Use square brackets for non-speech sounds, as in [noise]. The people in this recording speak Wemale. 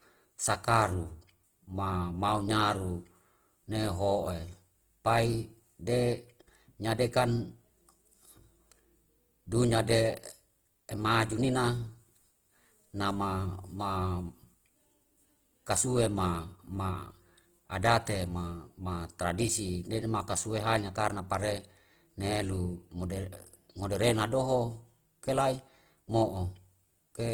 sakaru, mamau nyaru ne hoho'e. Pai de nyade kan dunyade emaju nina nama [hesitation] kasue ma adate, ma tradisi dedema kasue hanya karna pare ne elu moderena loho kelai mo'o ke